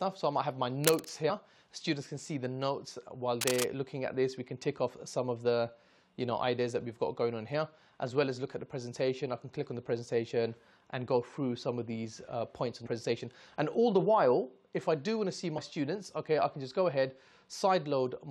stuff. So I might have my notes here. Students can see the notes while they're looking at this. We can tick off some of the you know, ideas that we've got going on here, as well as look at the presentation. I can click on the presentation and go through some of these uh, points in presentation. And all the while, if I do want to see my students, okay, I can just go ahead, sideload